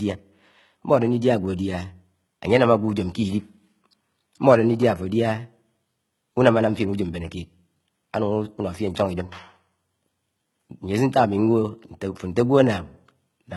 mṃode nlídía ágẃọ ádiạhá ánye cínám. agẃo ujúm ke llib. mṃode nlidiá áfọ adiaha únama nạm fien Ujum. mbene ked, anuṉ unọ fien ṉ cẖón idem áyésin. ntak ami nwoho, afo nte agwo annang.